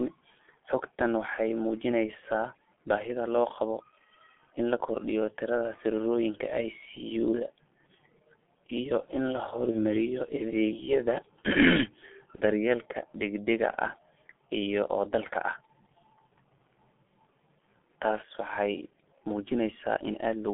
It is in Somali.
xoogtaan waaxey mujiineysa bahiida loqawo in la kordiiyo diraada sariroyinka ICU iyo in la xormariyo adeegyadha daryelka degdega ah iyo dalka ah taas waxey mujineysa in aad